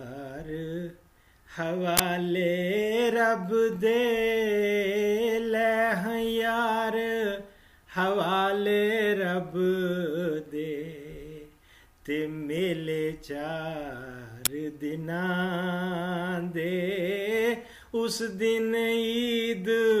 ਯਾਰ ਹਵਾਲੇ ਰੱਬ ਦੇ ਲੈ ਯਾਰ ਹਵਾਲੇ ਰੱਬ ਦੇ ਤੇ ਮਿਲੇ ਚਾਰ ਦਿਨਾਂ ਦੇ ਉਸ ਦਿਨ ਈਦ